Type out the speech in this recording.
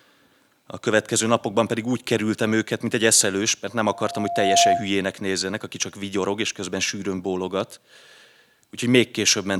A következő napokban pedig úgy kerültem őket, mint egy eszelős, mert nem akartam, hogy teljesen hülyének nézzenek, aki csak vigyorog és közben sűrűn bólogat. Úgyhogy még később